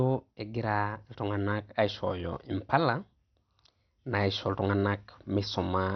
egira aishooyo mpala naisho iltungana misuma